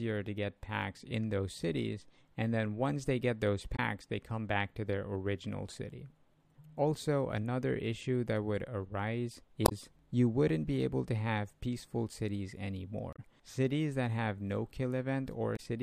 to get packs in those cities, and then once they get those packs, they come back to their original city. Also, another issue that would arise is you wouldn't be able to have peaceful cities anymore. Cities that have no kill event or cities